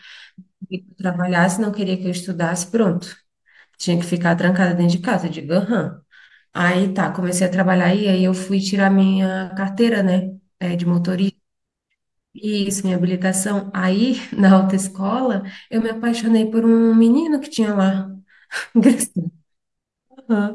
queria que eu trabalhasse, não queria que eu estudasse, pronto. Tinha que ficar trancada dentro de casa, eu digo, aham. Aí tá, comecei a trabalhar e aí eu fui tirar minha carteira, né? É de motorista. Isso, minha habilitação. Aí, na autoescola, eu me apaixonei por um menino que tinha lá. Engraçado. Aham.